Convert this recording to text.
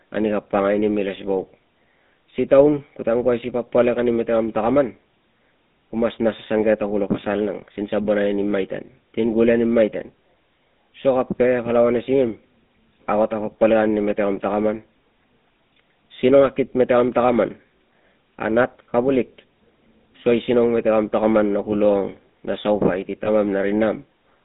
ani ka pakangai nim ilesvauk. Si taun kute angkuai si papolek ani kam mete takaman ku mas nas asange ta kulo pasal nang sin sabonai ni maiten sin gule ni maiten so kag pege palau ane singim, ago ta papolek ani mete kam takaman, sinong akit mete kam takaman. A nat, kavulik soisinong mete kam takaman na ku longong na saupai ti tamam na ri nam